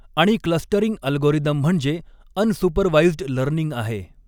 आणि clustering algorithm म्हणजे unsupervised learning आहे.